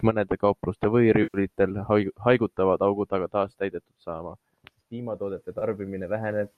mõnede kaupluste võiriiulitel haigutavad augud aga taas täidetud saama, sest piimatoodete tarbimine väheneb